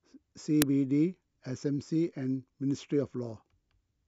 C B D S M C and ministry of law